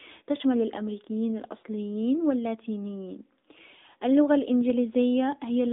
تشمل الامريكيين الاصليين واللاتينيين اللغة الانجليزية، هي